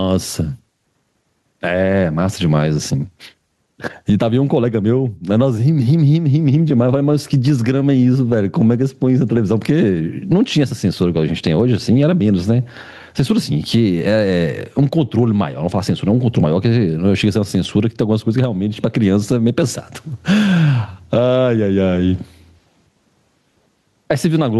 Nossa, é massa demais, assim. E tava aí um colega meu, né, nós rim, rim, rim, rim, rim demais. Eu Falei, mas que desgrama é isso, velho? Como é que eles põem isso na televisão? Porque não tinha essa censura que a gente tem hoje, assim, era menos, né? Censura, assim, que é é um controle maior. Não falar censura, é um controle maior, que chega a ser uma censura que tem algumas coisas que realmente, pra criança, é meio pesado. Ai, ai, ai. Aí você viu na Globo,